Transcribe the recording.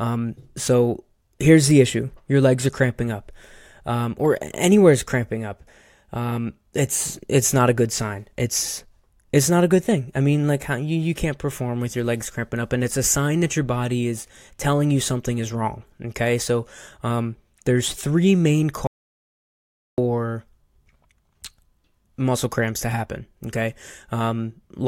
um, so here's the issue your legs are cramping up, um, or anywhere is cramping up. Um, it's it's not a good sign. It's it's not a good thing. I mean, like how you, you can't perform with your legs cramping up, and it's a sign that your body is telling you something is wrong. Okay, so um, there's three main for muscle cramps to happen. Okay, um,